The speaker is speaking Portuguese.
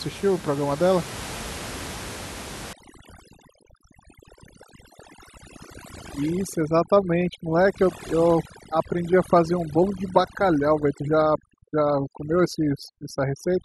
assistiu o programa dela? Isso, exatamente, moleque. Eu, eu aprendi a fazer um bolo de bacalhau, velho. Tu já, já comeu esse, essa receita?